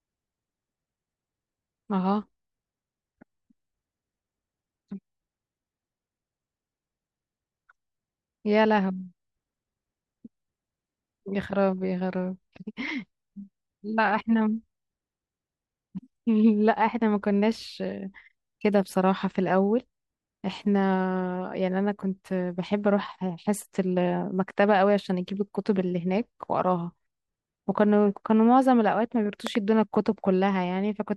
اه يا لهوي يا خراب يا خراب لا احنا لا احنا ما كناش كده بصراحه في الاول احنا يعني انا كنت بحب اروح حصة المكتبة قوي عشان اجيب الكتب اللي هناك واقراها وكانوا كانوا معظم الاوقات ما بيرتوش يدونا الكتب كلها يعني فكنت